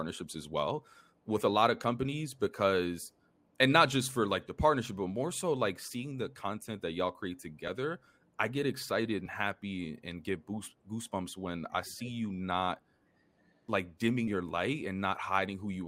partnerships as well with a lot of companies because, and not just for like the partnership, but more so like seeing the content that y'all create together. I get excited happy and get boost, goosebumps when I see you not like dimming your light and not hiding who you